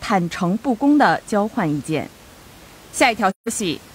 坦诚不公的交换意见。下一条息：